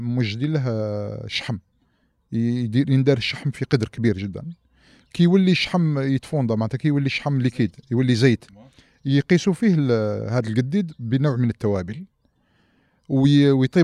موجدين له شحم يدير يندار الشحم في قدر كبير جدا كيولي الشحم يتفوندا معناتها كيولي الشحم ليكيد يولي زيت يقيسوا فيه هذا القديد بنوع من التوابل ويطيب